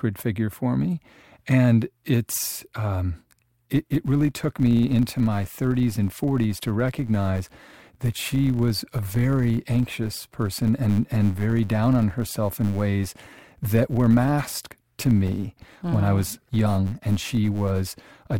figure for me, and it's um, it, it really took me into my 30s and 40s to recognize that she was a very anxious person and and very down on herself in ways that were masked to me mm when I mm. was young. And she was a